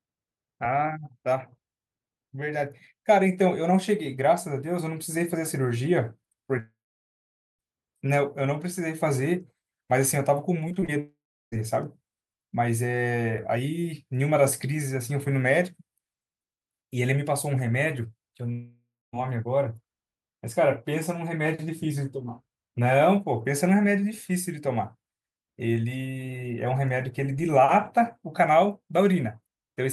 Ah, tá. Verdade. Cara, então, eu não cheguei, graças a Deus, eu não precisei fazer a cirurgia, porque Não, eu não precisei fazer, mas assim, eu tava com muito medo fazer, sabe? Mas é. Aí, em uma das crises, assim, eu fui no médico e ele me passou um remédio, que eu não nome agora. Mas, cara, pensa num remédio difícil de tomar. Não, pô, pensa num remédio difícil de tomar. ele é um remédio que ele dilata o canal da urina. Então,